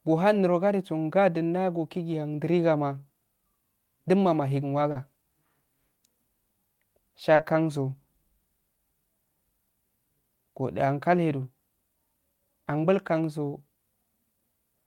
nro gade tsonga dinda gokig yandiri gama dimmo mahigin waka sha kanso koda ankal hedu ambul kanso